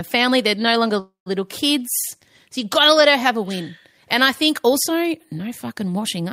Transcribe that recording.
family. They're no longer little kids. So you've got to let her have a win. And I think also, no fucking washing